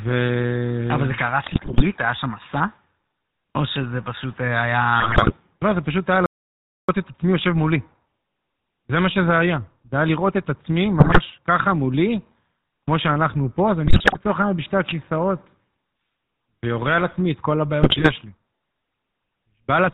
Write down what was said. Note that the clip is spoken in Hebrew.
ו... אבל זה קרה סיפורית? היה שם מסע? או שזה פשוט אה, היה... לא, זה פשוט היה את עצמי יושב מולי. זה מה שזה היה. זה היה לראות את עצמי ממש ככה מולי, כמו שאנחנו פה, אז אני יושב לצורך העניין בשתי הכיסאות, ויורה על עצמי את כל הבעיות שיש לי. בא לעצמי